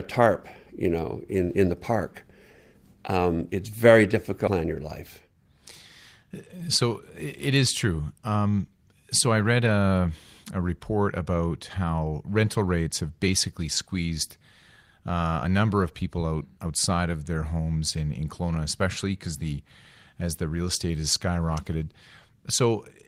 tarp you know in in the park um, it's very difficult plan your life so it is true um, so i read a, a report about how rental rates have basically squeezed uh, a number of people out outside of their homes in, in Kelowna, especially because the as the real estate has skyrocketed. So